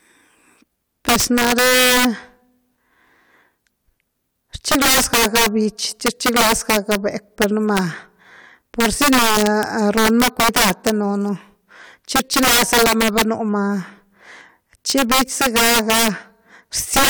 Pues nare rchiglaz gaga bich, chirchiglas gaga becw, per numa pursy ni run ma cuidar danunu, chi rchiglaza lama vanúma chi bich zëga ga, rsiama